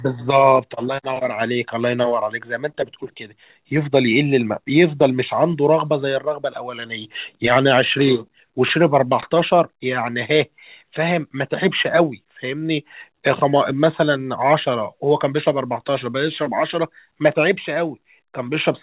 بالظبط الله ينور عليك الله ينور عليك زي ما انت بتقول كده يفضل يقل الماء يفضل مش عنده رغبة زي الرغبة الأولانية يعني 20 وشرب 14 يعني ها فاهم ما تعبش قوي فاهمني آه، خما- مثلا 10 وهو كان بيشرب 14 بقى يشرب 10 ما تعبش قوي كان بيشرب